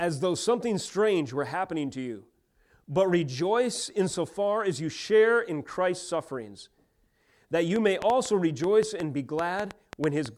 as though something strange were happening to you. But rejoice insofar as you share in Christ's sufferings, that you may also rejoice and be glad when his